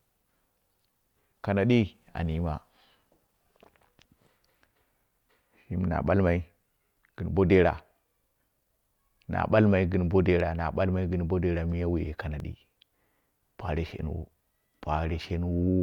kanadi an yima, shimi na ɓalmai gɨn bo dera, na ɓamai gɨnbo dera, na balmai gɨn bo dera miya bɨla wuye kanadi, pare shan wu, pare shan wu,